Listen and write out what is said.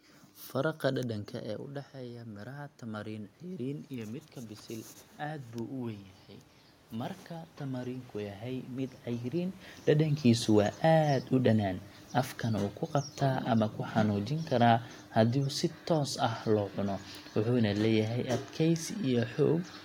Faraqa dhadhanka ee u dhexeeya miraha tamarind cayriin iyo midka bisil aad buu u weyn yahay. Marka tamarind ku yahay mid cayriin, dhadhankiisu waa aad u dhanaan, afkana wuu ku qabtaa ama ku xanuujin karaa haddii si toos ah loo cuno, wuxuuna leeyahay adkaysi iyo xoog